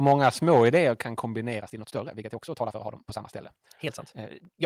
många små idéer kan kombineras till något större, vilket också talar för att ha dem på samma ställe. Helt sant. Eh, ja,